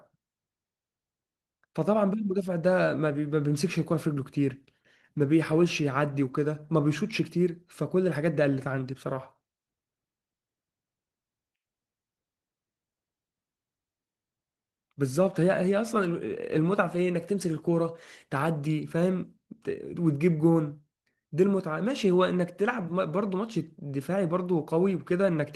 فطبعا بقى المدافع ده ما بي- ما بيمسكش الكوره في رجله كتير ما بيحاولش يعدي وكده ما بيشوطش كتير فكل الحاجات دي قلت عندي بصراحه بالظبط هي هي اصلا المتعه في ايه انك تمسك الكوره تعدي فاهم ت- وتجيب جون دي المتعه ماشي هو انك تلعب م- برضه ماتش دفاعي برضه قوي وكده انك